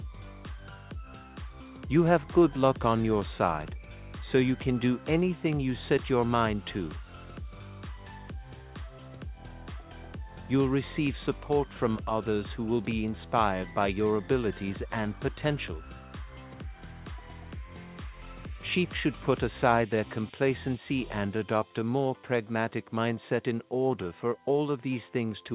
You have good luck on your side, so you can do anything you set your mind to. You'll receive support from others who will be inspired by your abilities and potential. Sheep should put aside their complacency and adopt a more pragmatic mindset in order for all of these things to